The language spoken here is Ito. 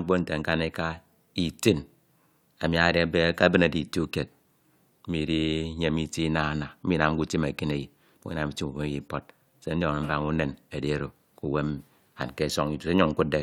mkpo nte nkanika itin amiade ebine ke ituikied ididi idiyem itie inana, mmo inamke utim ekineyi, mmo anam utim uwemeyi kpọd. Se ndioñọde mbaña unen edi oro k’uwem mi ma ke isọñ itu se nnyiñ nkudde